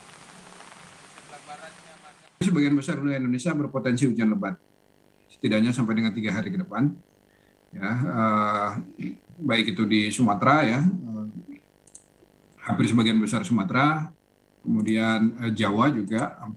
Sebagian besar wilayah Indonesia berpotensi hujan lebat, setidaknya sampai dengan tiga hari ke depan. Ya, eh, baik itu di Sumatera ya, eh, hampir sebagian besar Sumatera, kemudian eh, Jawa juga hampir